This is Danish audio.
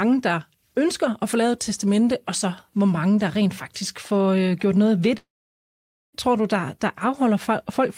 mange der ønsker at få lavet et testamente, og så hvor mange der rent faktisk får øh, gjort noget ved tror du, der, der afholder folk